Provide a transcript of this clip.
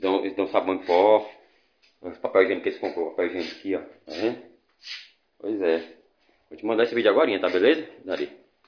dão, eles dão sabão em pó. Os papel higiênico que eles comprou, papel higiênico aqui, ó. Tá vendo? Pois é. Vou te mandar esse vídeo agora, tá beleza? Daria?